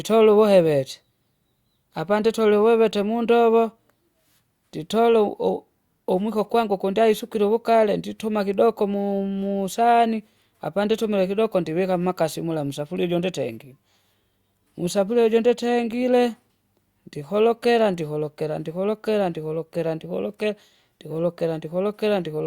nditole uvuhevete apanditole uwewete mundovo, nditole u- u- umwiko kwangu koo ndaisukile uwukale ndituma ndituma kidoko mu- musani, apanditumile kidoko ndivika mmakasi mula musafuria ijo nditenge. Musafuria ijo nditengile, ndiholokera ndiholokera ndihorokera ndihorokera ndihoroke- ndihorokera ndihorokera